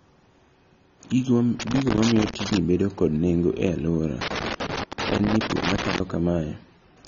Gigo mamiyo tijni bedo kod nengo e aluora en ni pur machalo kamae